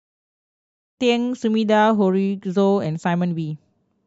Heng Siok Tian Sumida Haruzo and Simon Wee